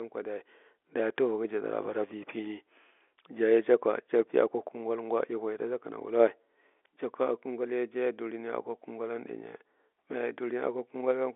dayi, a tuvwagi jadara bara vi pini, jakwa ja piyakwa kungalgwa. Yikwa ita sakana wulawa. Jakwa akwa kungalye, jaya dulin akwa kungallanye. Jayadulin akwa kungallan ɗainye. Mwyai dulin akwa kungasankwa,